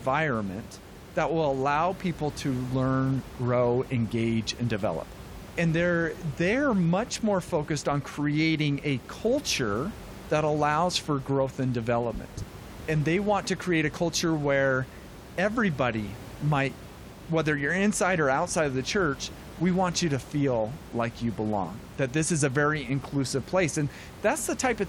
environment that will allow people to learn, grow, engage, and develop. And they're, they're much more focused on creating a culture that allows for growth and development. And they want to create a culture where everybody might, whether you're inside or outside of the church, we want you to feel like you belong, that this is a very inclusive place. And that's the type of